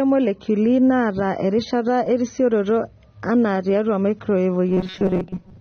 molekuli naata erishata erisioroto anaa tiatua microwave oyirishoreki.